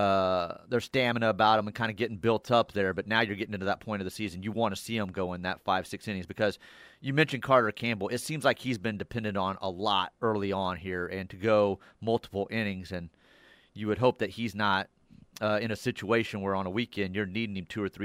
uh, their stamina about them and kind of getting built up there. But now you're getting into that point of the season. You want to see them go in that five, six innings because you mentioned Carter Campbell. It seems like he's been dependent on a lot early on here, and to go multiple innings, and you would hope that he's not uh, in a situation where on a weekend you're needing him two or three